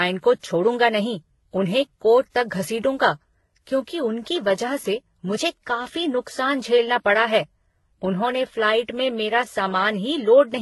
को छोड़ूंगा नहीं, उन्हें कोर्ट तक घसीटूंगा, क्योंकि उनकी वजह से मुझे काफी नुकसान झेलना पड़ा है, उन्होंने फ्लाइट में मेरा सामान ही लोड